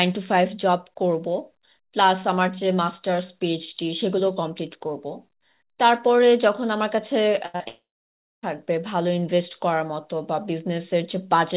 nine to five job করব plus আমার যে মাস্টার্স পিএইচডি সেগুলো কমপ্লিট করব তারপরে যখন আমার কাছে থাকবে ভালো ইনভেস্ট করার মতো বা বিজনেসের যে বাজেট